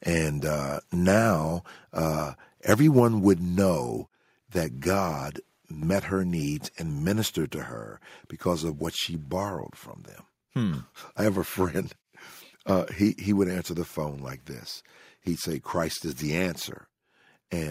And uh, now uh, everyone would know that God met her needs and ministered to her because of what she borrowed from them. Hmm. I have a friend. Uh, he he would answer the phone like this. He'd say, "Christ is the answer," And